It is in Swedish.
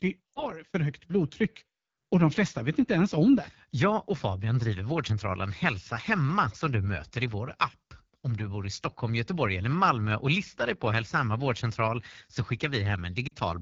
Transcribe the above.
har för högt blodtryck och de flesta vet inte ens om det. Jag och Fabian driver vårdcentralen Hälsa Hemma som du möter i vår app. Om du bor i Stockholm, Göteborg eller Malmö och listar dig på Hälsa Hemma vårdcentral så skickar vi hem en digital